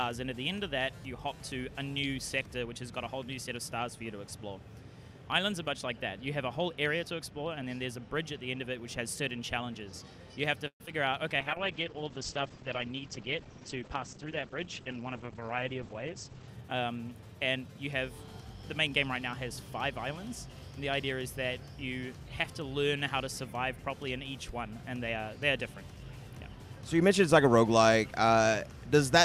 and at the end of that, you hop to a new sector, which has got a whole new set of stars for you to explore. Islands are much like that. You have a whole area to explore, and then there's a bridge at the end of it which has certain challenges. You have to figure out, okay, how do I get all of the stuff that I need to get to pass through that bridge in one of a variety of ways? Um, and you have the main game right now has five islands. And the idea is that you have to learn how to survive properly in each one, and they are they are different. Yeah. So you mentioned it's like a roguelike. Uh, does that